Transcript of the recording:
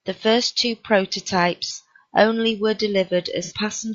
The first two prototypes only were delivered as passenger